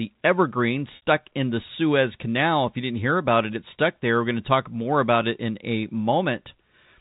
the Evergreen stuck in the Suez Canal. If you didn't hear about it, it's stuck there. We're going to talk more about it in a moment.